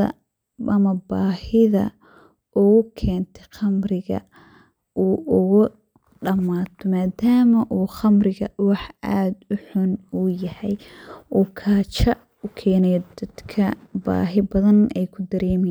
ama bahida ugukente qamriga ogadamato madama uu qamriga wax aad uxun uu yahay oo gajo ukeynayo dadka bahi badana ey kadaremayan